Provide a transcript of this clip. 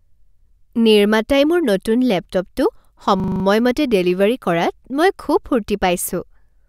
নিৰ্মাতাই মোৰ নতুন লেপটপটো সময়মতে ডেলিভাৰী কৰাত মই খুব ফূৰ্তি পাইছোঁ।